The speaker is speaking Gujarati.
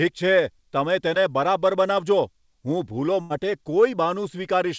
ઠીક છે, તમે તેને બરાબર બનાવજો. હું ભૂલો માટે કોઈ બહાનું સ્વીકારીશ